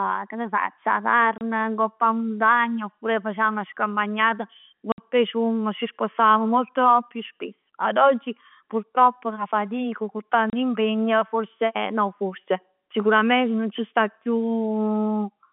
che ne sacc, 'a carn ngopp 'a muntagna, oppure facevamo scampagnate ngopp 'e cium. Ci spostavamo molto più spesso. Ad oggi purtroppo cu 'na fatic e cu tanti impegn, forse, no forse, sicuramente nun c' sta chiù